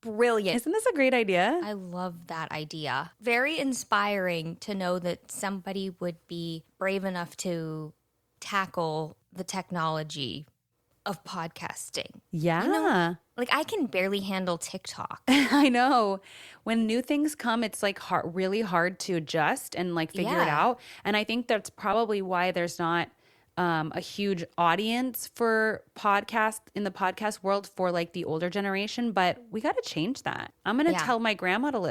brilliant. Isn't this a great idea? I love that idea. Very inspiring to know that somebody would be brave enough to tackle the technology of podcasting. Yeah. You know, like I can barely handle TikTok. I know. When new things come, it's like hard, really hard to adjust and like figure yeah. it out. And I think that's probably why there's not – um, a huge audience for podcast in the podcast world for like the older generation, but we got to change that. I'm going to yeah. tell my grandma to